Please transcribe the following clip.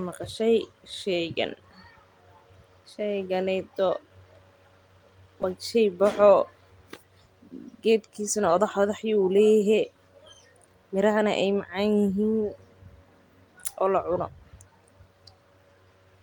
kamaqashay shaygan, sheyganeyto wa sheey boho, qefkisana odah odah ayu leyehe, miraha ay macanyixiin o lacuno.